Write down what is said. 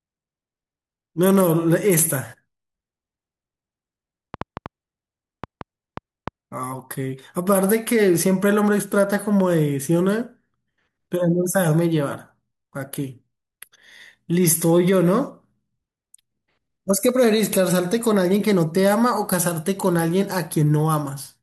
No, no, la- esta. Ah, ok. Aparte que siempre el hombre trata como de, ¿sí o no? Pero no saberme llevar. Aquí. Listo, voy yo, ¿no? ¿Vos qué preferís, casarte con alguien que no te ama o casarte con alguien a quien no amas?